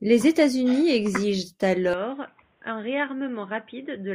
Les États-Unis exigent alors un réarmement rapide de